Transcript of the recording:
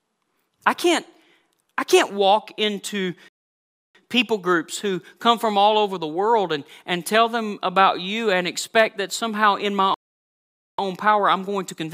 I can't I can't walk into people groups who come from all over the world and, and tell them about you and expect that somehow in my own power I'm going to